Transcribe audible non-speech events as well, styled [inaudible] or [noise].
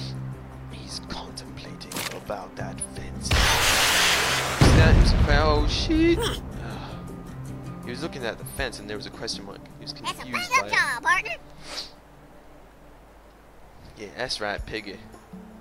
He's contemplating about that fence. oh shit! [sighs] he was looking at the fence and there was a question mark. He was confused That's a big up partner. Yeah, that's right, Piggy.